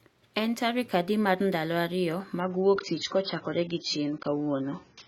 En tarik adi mar ndalo ariyo mag wuok tich kochakore gi chien kawuono